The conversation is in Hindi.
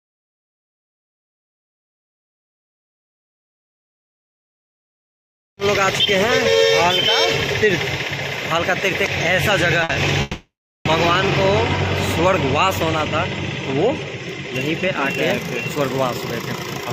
लोग आ चुके हैं हाल का तीर्थ हाल का तीर्थ एक ऐसा जगह है भगवान को स्वर्गवास होना था तो वो यहीं पे आके स्वर्गवास हुए थे और